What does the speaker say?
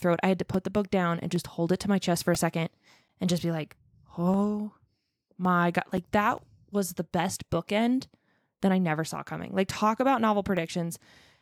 throat. I had to put the book down and just hold it to my chest for a second and just be like, oh my God. Like that was the best bookend that I never saw coming. Like, talk about novel predictions